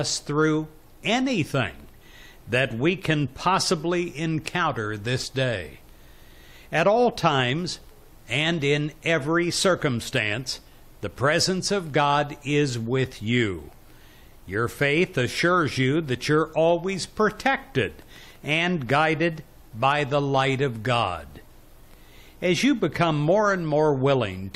us through anything that we can possibly encounter this day. At all times and in every circumstance, the presence of God is with you. Your faith assures you that you're always protected and guided by the light of God. As you become more and more willing